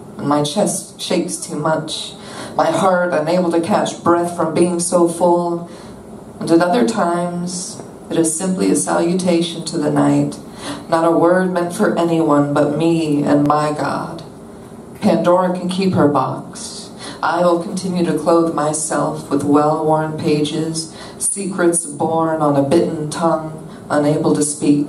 and my chest shakes too much, my heart unable to catch breath from being so full, and at other times, it is simply a salutation to the night, not a word meant for anyone but me and my God. Pandora can keep her box. I will continue to clothe myself with well-worn pages, secrets born on a bitten tongue, unable to speak.